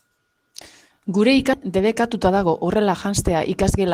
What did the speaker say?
Gure debekatuta dago horrela janztea ikasgelan.